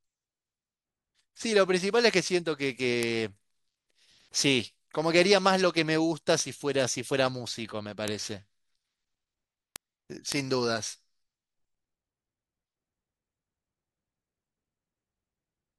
sí, lo principal es que siento que, que sí, como que haría más lo que me gusta si fuera, si fuera músico, me parece, eh, sin dudas,